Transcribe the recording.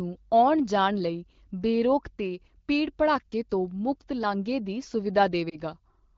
ਨੂੰ ਆਉਣ ਜਾਣ ਲਈ ਬੇਰੋਕ ਤੇ ਭੀੜ ਭੜੱਕੇ ਤੋਂ ਮੁਕਤ ਲਾਂਘੇ ਦੀ ਸੁਵਿਧਾ ਦੇਵੇਗਾ।